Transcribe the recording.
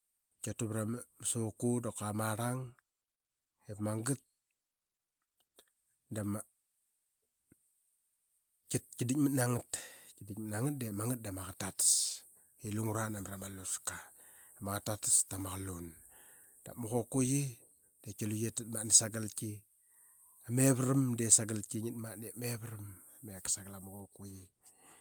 Qi atu vrama soku da kua ama rlang mrama luska. Qi atu vrama soku da kua ama rlang de magat dama, qi ditk mat nangat, qi ditk mat mangat dama qaqat tatas. I lungra namram luska ip ma qaqat tatas tama qalun. D ap ma qokuqi, da qaitki luge tatmatna sagal tki. Ama ivram de sagal tki i ngit matns ip me vram meka sagasl ama qokuqi.